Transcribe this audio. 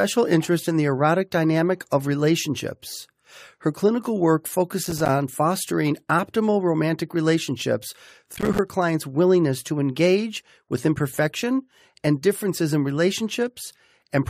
special interest in the erotic dynamic of relationships her clinical work focuses on fostering optimal romantic relationships through her clients' willingness to engage with imperfection and differences in relationships and